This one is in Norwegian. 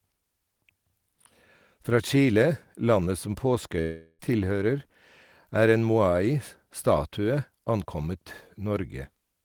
Fra Chile , landet som Påskeøyene tilhører, er en Moai statue ankommet Norge.